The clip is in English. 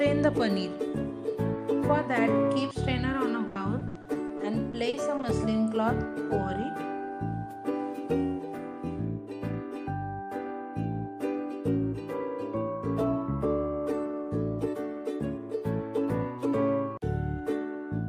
strain the paneer for that keep strainer on a bowl and place a muslin cloth over it